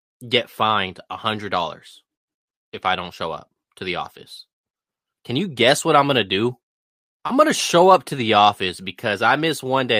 get fined a hundred dollars if I don't show up to the office. Can you guess what I'm gonna do? I'm gonna show up to the office because I miss one day